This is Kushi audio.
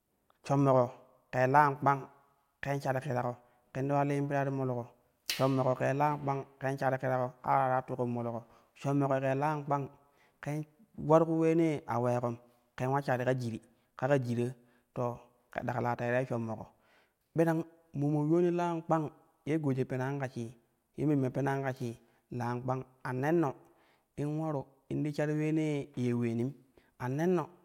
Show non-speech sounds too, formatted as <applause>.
Shommo ko ke lan kpang ken shur kira ko ken ti ula lin pira ti molbo, <noise> shommo ko ke lan kpang ken shar kirako ka ke ta ulara tukin molko, <noise> shommo ke lau kpang ken ular ku uleenee a uleekom kem ula shari ka jiri, ka ke jira to ke dakla teerei shommoko birang mamo yuulani lan kpang ye goji peunau ka shii ye memme penan ka shii lan kpang a nenno in ularu in ti shar uleenee ye uleenim a nenno